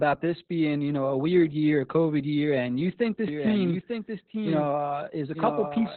about this being, you know, a weird year, a COVID year, and you think this team, you know, uh, is a couple pieces